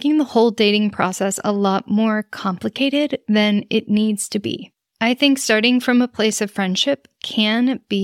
making the whole dating process a lot more complicated than it needs to be. I think starting from a place of friendship can be